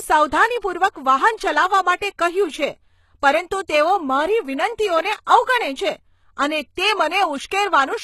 સાવધાનીપૂર્વક વાહન ચલાવવા માટે કહ્યું છે, પરંતુ તેઓ મારી વિનંતીઓને અવગણે છે અને તે મને ઉશ્કેરવાનું